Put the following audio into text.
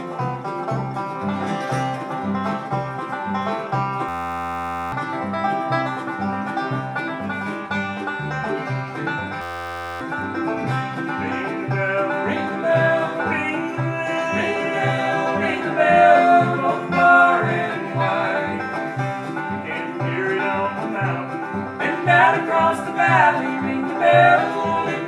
across the valley.